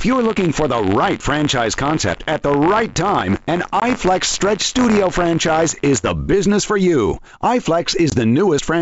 you're looking for the right franchise concept at the right time, an iFlex Stretch Studio franchise is the business for you. iFlex is the newest